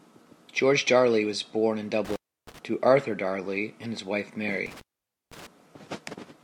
George Darley was born in Dublin, to Arthur Darley and his wife Mary.